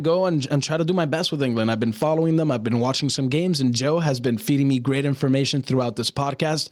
go and, and try to do my best with England. I've been following them, I've been watching some games, and Joe has been feeding me great information throughout this podcast.